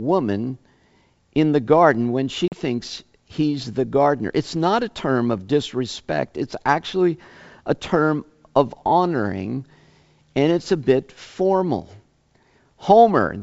woman in the garden when she thinks he's the gardener. It's not a term of disrespect, it's actually a term of honoring and it's a bit formal. Homer,